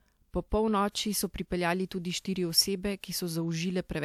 Po polnoči so pripeljali tudi štiri osebe, ki so zaužile